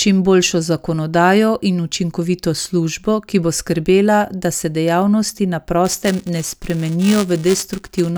čim boljšo zakonodajo in učinkovito službo, ki bo skrbela, da se dejavnosti na prostem ne spremenijo v destruktivno